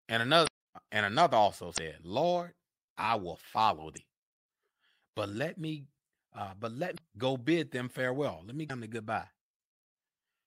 And another uh, and another also said, Lord, I will follow thee. But let me, uh, but let go bid them farewell. Let me family goodbye,